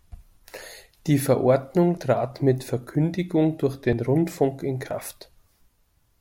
Die Verordnung trat mit Verkündung durch den Rundfunk in Kraft.